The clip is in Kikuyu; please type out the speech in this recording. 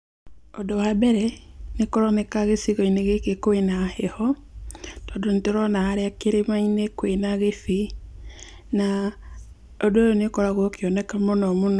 Ũndũ wa mebere nĩkũroneka gĩcigo-inĩ kwĩna heho, tondũ nĩndĩrona harĩa kĩrĩma-inĩ kwĩna gĩbii. Na ũndũ ũyũ nĩ ũkoragwo ũkĩoneka mũno mũno